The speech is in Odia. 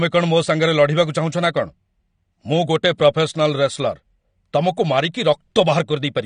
କ'ଣ ମୋ ସାଙ୍ଗରେ ଲଢ଼ିବାକୁ ଚାହୁଁଚ ନା କ'ଣ? ମୁଁ ଗୋଟେ ପ୍ରଫେସନାଲ୍ ରେସଲର! ତମକୁ ମାରିକି ରକ୍ତ ବାହାର କରିଦେଇପାରିବି